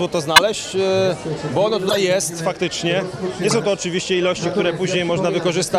złoto znaleźć, bo ono tutaj jest faktycznie. Nie są to oczywiście ilości, które później można wykorzystać